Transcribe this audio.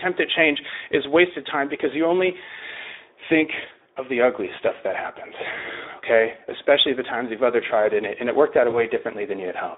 attempt at change is wasted time because you only think of the ugly stuff that happens. Okay? Especially the times you've other tried in it and it worked out a differently than you had hoped.